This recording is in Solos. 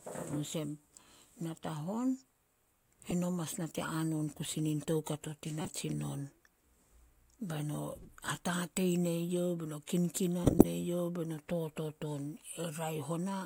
Olsem, natahon, eno mas nate hanon kusi nin toukato tin natsinon, bai no hatatei neyouh be no kinkinan neyouh, be no totot on. E raeh ona